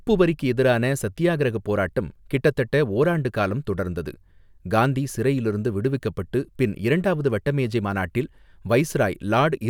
உப்பு வரிக்கு எதிரான சத்தியாகிரக போராட்டம் கிட்டத்தட்ட ஓராண்டு காலம் தொடர்ந்தது, காந்தி சிறையிலிருந்து விடுவிக்கப்பட்டு பின் இரண்டாவது வட்டமேஜை மாநாட்டில் வைஸ்ராய் லாட்